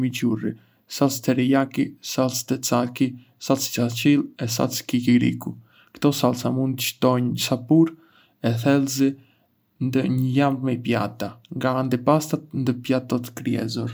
chimichurri, salcë teriyaki, salcë tzatziki, salcë jeshile e salcë kikiriku. Ktò salca mund të shtojndë sapúr e thellësi ndë një larmi pjata, nga antipastat ndë platot kryesore.